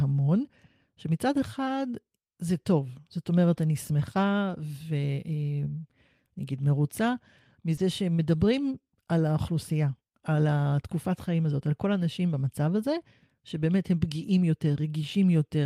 המון, שמצד אחד זה טוב. זאת אומרת, אני שמחה ונגיד מרוצה מזה שמדברים על האוכלוסייה, על התקופת חיים הזאת, על כל האנשים במצב הזה, שבאמת הם פגיעים יותר, רגישים יותר,